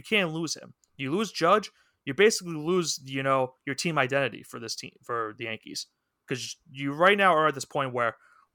can't lose him. You lose Judge, you basically lose, you know, your team identity for this team for the Yankees because you right now are at this point where,